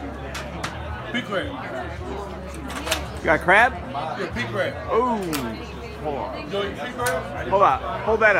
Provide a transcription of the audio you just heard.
crab. You got crab? Yeah, big crab. Oh. Hold on. Yo, crab? Hold on. Hold that